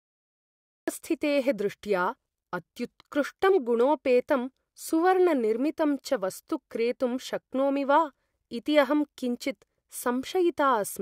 आयव्ययिकस्थितेः दृष्ट्या, अत्युत्कृष्टं गुणोपेतं सुवर्णनिर्मितं च वस्तु क्रेतुं शक्नोमि वा इति अहं किञ्चित् संशयिता अस्मि।